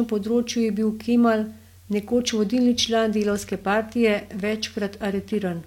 področju je bil Kemal, nekoč vodilni član delavske partije, večkrat aretiran.